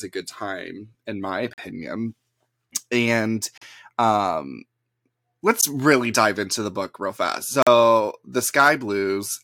a good time, in my opinion. And um, let's really dive into the book real fast. So, The Sky Blues